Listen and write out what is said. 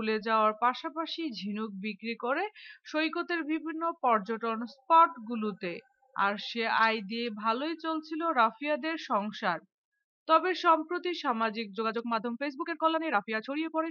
যাওয়ার পাশাপাশি ঝিনুক বিক্রি করে সৈকতের বিভিন্ন পর্যটন স্পটগুলোতে আর সে আয় দিয়ে ভালোই চলছিল রাফিয়াদের সংসার তবে সম্প্রতি সামাজিক যোগাযোগ মাধ্যম ফেসবুকের কল্যাণে রাফিয়া ছড়িয়ে পড়ে